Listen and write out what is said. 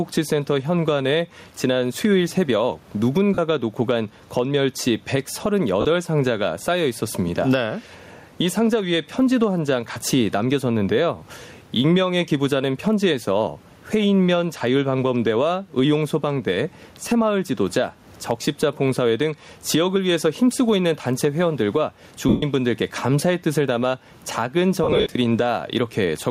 행정복지센터 현관에 지난 수요일 새벽 누군가가 놓고 간 건멸치 138상자가 쌓여 있었습니다. 네. 이 상자 위에 편지도 한 장 같이 남겨졌는데요. 익명의 기부자는 편지에서 회인면 자율방범대와 의용소방대, 새마을 지도자, 적십자 봉사회 등 지역을 위해서 힘쓰고 있는 단체 회원들과 주민분들께 감사의 뜻을 담아 작은 정을 드린다 이렇게